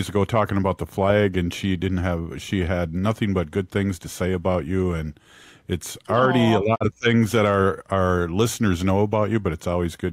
ago talking about the flag, and she didn't have, she had nothing but good things to say about you. And it's already Aww. a lot of things that our, our listeners know about you, but it's always good